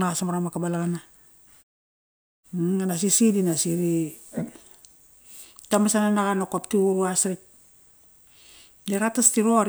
naqa samat ama kabala qana. qanak si, si di nak saqi ri tamasana naqa nokop ti quru a saritk. Di ratas di roqori